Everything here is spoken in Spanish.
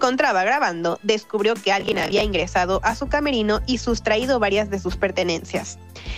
encontraba grabando, descubrió que alguien había ingresado a su camerino y sustraído varias de sus pertenencias,